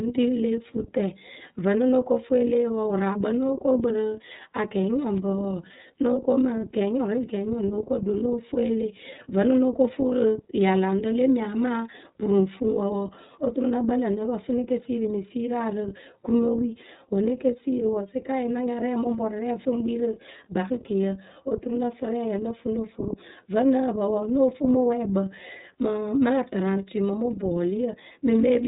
ŋ́ ri rǝ leefuutǝ. Vǝnɨ ŋ́ no ko fuu elee wǝǝ, wǝraakpǝ ŋ́ nóo ko kpǝ rǝ akɛɛnyɔŋpǝ wǝǝ, ŋ́ nóo ko mɨ kɛɛnyɔŋ rǝ ŋ kɛɛnyɔŋ ŋ́ nóo ko ɖo ŋ́ nóo fuu elee. Vǝnɨ ŋ́ no ko fuu rɨ Yalaŋrǝ lemi amaa. Prounfouwǝ wǝǝ oturu ŋ́ nǝ kpǝlǝŋ ŋ́ nǝ pǝ fɨ ne ke siiri mɨ fira rɨ Kounyowui. Wǝ́ ŋ́ ne ke siiri wǝǝ, sɩkaye ŋ́ na nya rɛɛwǝ mɨ ŋ́ pɔrʊ rɛɛ ŋ́ fǝ ŋ́ kpii rǝ baŋkɩyǝ oturu ŋ́ nǝ fɨ rɛɛ ŋ́ no furu. Vǝ́ ŋ́ nǝh pǝ wǝǝ, ŋ́ nóo fuu mɨ wǝpwɛɛkpǝ mǝ mɨ atɨraŋtui mɨ bɔɔluyǝ mɨ mǝ lɨ